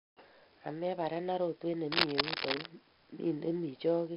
Ameparenan rotwet nemi eut ago mi nemi choge.